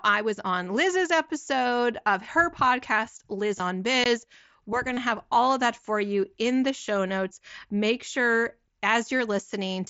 I was on Liz's episode of her podcast, Liz on Biz. We're going to have all of that for you in the show notes. Make sure as you're listening